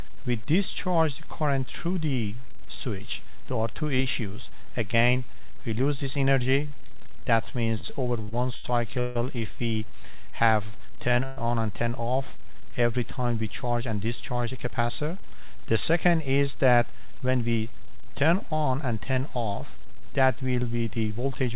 we discharge the current through the switch there are two issues again we lose this energy that means over one cycle if we have turn on and turn off every time we charge and discharge a capacitor. The second is that when we turn on and turn off, that will be the voltage